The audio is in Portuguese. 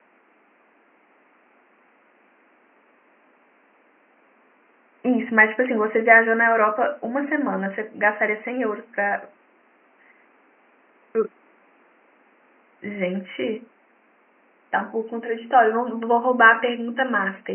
Isso, mas tipo assim, você viajou na Europa uma semana, você gastaria 100 euros pra. Gente, tá um pouco contraditório. Vou, vou roubar a pergunta master.